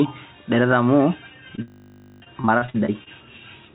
derat amu ijo marasidai